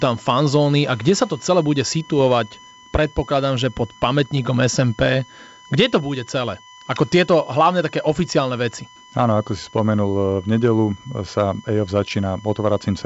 tam fanzóny a kde sa to celé bude situovať? Predpokladám, že pod pamätníkom SMP. Kde to bude celé? Ako tieto hlavne také oficiálne veci. Áno, ako si spomenul, e, v nedelu e, sa EOF začína otváracím